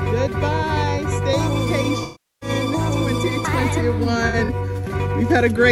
had a great